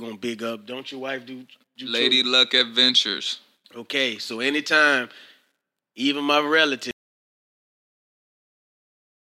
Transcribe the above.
gonna big up. Don't your wife do? do Lady too? Luck Adventures. Okay, so anytime, even my relatives,